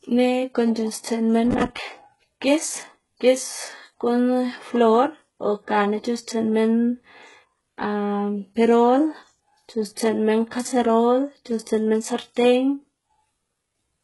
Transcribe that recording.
neꞌg guꞌn c̲h̲uꞌnnstsiꞌn minn nak gis, gis guꞌn flor o gana c̲h̲uꞌnnstsiꞌn minn perol, c̲h̲uꞌnnstsiꞌn kaserol, c̲h̲uꞌnnstsiꞌn minn sartén,